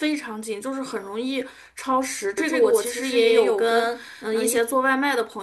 非常紧，就是很容易超时。这个我其实也有跟嗯一些做外卖的朋